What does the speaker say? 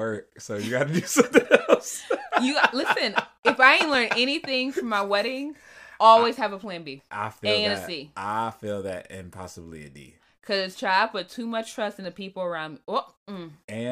work, so you gotta do something else. you listen, if I ain't learned anything from my wedding, always I, have a plan B. I feel a that. A C. I feel that and possibly a D. Cause try I put too much trust in the people around me. Oh, mm, and